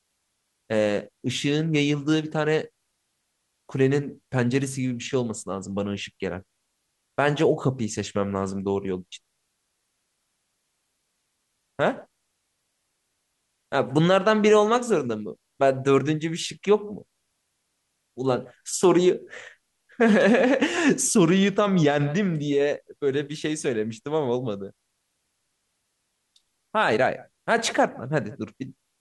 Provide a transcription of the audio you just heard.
Ee, ışığın yayıldığı bir tane kulenin penceresi gibi bir şey olması lazım bana ışık gelen. Bence o kapıyı seçmem lazım doğru yol için. Ha? Ha, bunlardan biri olmak zorunda mı? Ben dördüncü bir şık yok mu? Ulan soruyu Soruyu tam yendim diye böyle bir şey söylemiştim ama olmadı. Hayır hayır. Ha çıkart lan hadi dur. Bir-